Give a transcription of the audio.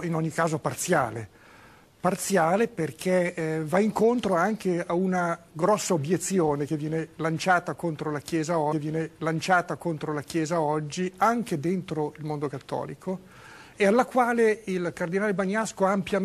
in ogni caso parziale. Parziale perché eh, va incontro anche a una grossa obiezione che viene lanciata contro la Chiesa oggi, anche dentro il mondo cattolico, e alla quale il cardinale Bagnasco ha